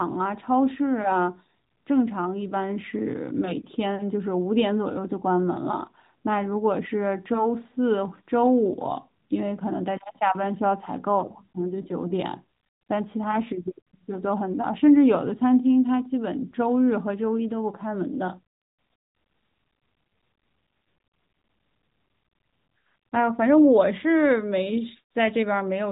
啊、超市啊，正常一般是每天就是五点左右就关门了。那如果是周四、周五，因为可能大家下班需要采购，可能就九点，但其他时间就都很早，甚至有的餐厅它基本周日和周一都不开门的。哎呦，反正我是没在这边儿没有